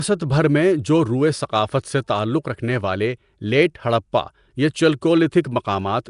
بھر میں جوروے ثقافت سے تعلق رکھنے والے لیٹ ہڑپہ یا چلکولیتھک مقامات